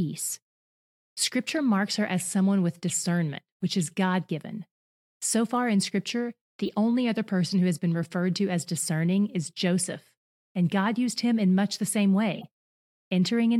peace. Scripture marks her as someone with discernment, which is God given. So far in Scripture, the only other person who has been referred to as discerning is Joseph, and God used him in much the same way, entering